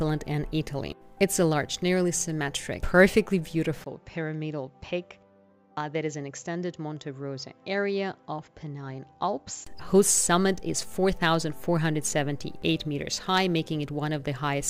and Italy. It's a large, nearly symmetric, perfectly beautiful pyramidal peak uh, that is an extended Monte Rosa area of Pennine Alps, whose summit is 4,478 meters high, making it one of the highest